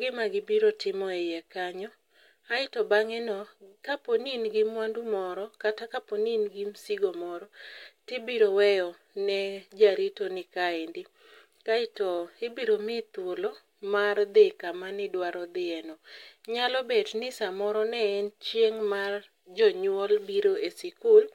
gima gibiro timo e i kanyo, aeto bang'eno, kapo ni in gi mwandu moro kata kaponi in gi msigo moro tibiro weyo ne jaritoni kaeni, kaeoto ibiro miyi thuolo mar dhi kama nidwaro dhiyeno. Nyalo bet ni samoro ne en chieng' mar jonyuol biro e sikul